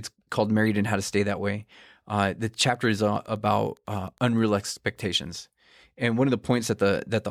it's called married and how to stay that way. Uh, the chapter is uh, about, uh, unreal expectations. And one of the points that the, that the